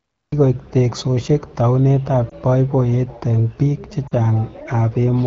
Kikoek teksosiet taunet ab boiboyet eng bik che chang ab emoni